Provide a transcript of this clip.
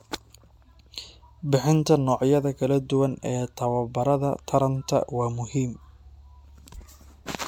Bixinta noocyada kala duwan ee tababarada taranta waa muhiim.